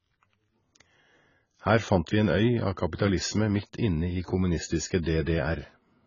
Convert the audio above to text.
Her fant vi en øy av kapitalisme midt inne i kommunistiske DDR.